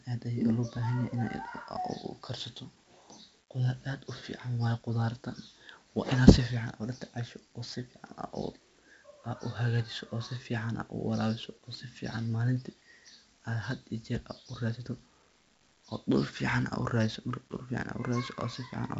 aad Aya loo bahanyahay AA u karsatoh, aad aad u fican waye quutharta wa Inaat AA sufican ula tacashoo ana u hagajeeoh oo sufican AA u warabisoh oo sufacan malinti add hada iyo jeerba oo dul fican AA u ratheesoh, oo sufacan